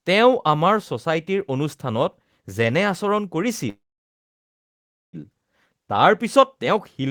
তেওঁ আমাৰ ছ'চাইটিৰ অনুষ্ঠানত যেনে আচৰণ কৰিছিল তাৰ পিছত তেওঁক